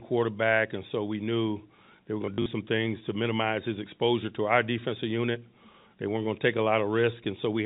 quarterback, and so we knew they were going to do some things to minimize his exposure to our defensive unit. They weren't going to take a lot of risk, and so we